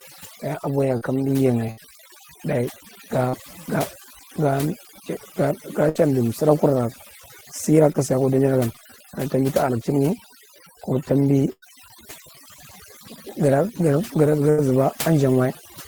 daye aboheya kamdi yega daye gai gā gachi gachanali suddakura sira kagu siye ako duye dagan kana tambi tiadak chinghaye kur tambi gata gata zuba amzhamwa